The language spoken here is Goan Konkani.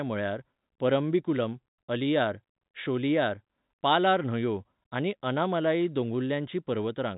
म्हळ्यार परम्बिकुलम, अलियार, शोलियार, पालार न्हंयो आनी अनामालाई दोंगुल्ल्यांचीपर्वतरांग.